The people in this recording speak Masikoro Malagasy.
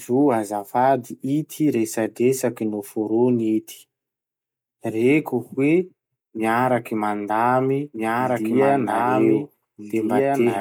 azafady ity resadresaky noforony ity: Reko hoe miaraky mandamy lia nareo, de mba te